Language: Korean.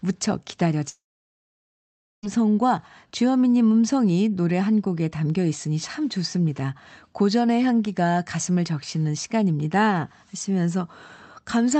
무척 기다려집니다. 음성과 주현미님 음성이 노래 한 곡에 담겨 있으니 참 좋습니다. 고전의 향기가 가슴을 적시는 시간입니다. 하시면서 감상을